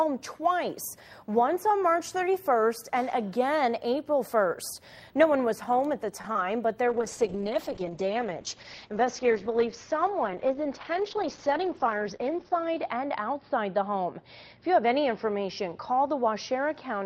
home twice, once on March 31st and again April 1st. No one was home at the time, but there was significant damage. Investigators believe someone is intentionally setting fires inside and outside the home. If you have any information, information, call the Waushara County